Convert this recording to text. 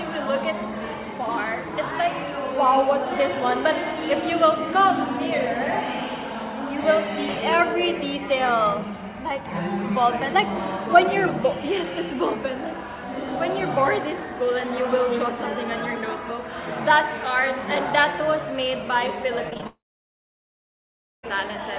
you look at far, it's like wow, what's this one? But if you will come here, you will see every detail. Like it's ball pen. Like when you're yes, it's ball pen when you're bored in school and you will draw something on your notebook, that's art, and that was made by Filipinos. talented,